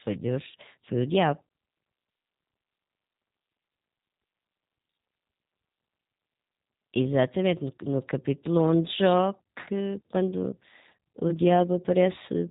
foi Deus, foi o diabo. Exatamente, no, no capítulo 1 de Jó, que quando O diabo aparece